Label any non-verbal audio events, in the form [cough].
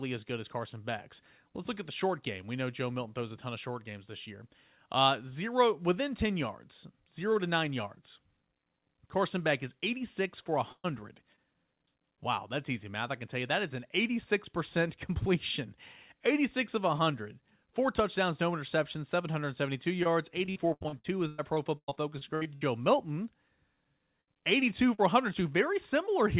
as good as Carson Beck's. Let's look at the short game. We know Joe Milton throws a ton of short games this year. Uh, zero within 10 yards, zero to nine yards. Carson Beck is 86 for 100. Wow, that's easy math. I can tell you that is an 86% [laughs] completion. 86 of 100. Four touchdowns, no interceptions, 772 yards, 84.2 is that pro football focus grade. Joe Milton, 82 for 102. Very similar